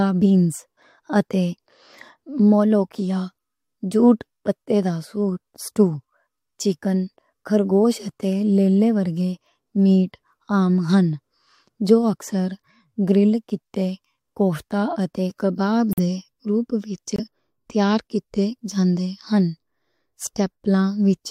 بینز تے، مولوخیا، جُوٹ پتے دا سوپ، سٹو، چکن، خرگوش تے لیلے ورگے ماس، عام نیں۔ جو اکثر گرل کِتے، روسٹ تے کباب دے طور وچ تیار کِتے جان دے نیں۔ سٹپلاں وچ